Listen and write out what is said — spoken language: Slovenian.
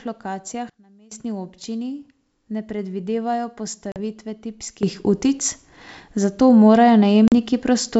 lokacijah na mestni občini ne predvidevajo postavitve tipskih utic, zato morajo najemniki prostorov